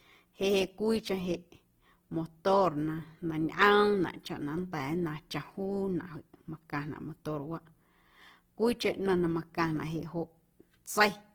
jeꞌ jeꞌ cwiicheⁿ jeꞌ motor na na ñꞌoomnaꞌ chaꞌ na nnda̱a̱ nnaaⁿ chom juunaꞌ macaⁿnaꞌ motorwaꞌ cwiicheⁿ ꞌnaⁿ na macaⁿnaꞌ jeꞌ joꞌ tsei